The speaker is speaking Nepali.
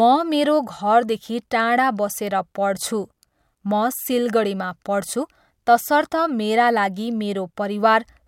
मेरो घरदेखि टाढा बसेर पढ्छु। म सिलगढीमा पढ्छु, त्यसर्थ मेरा लागि मेरो परिवार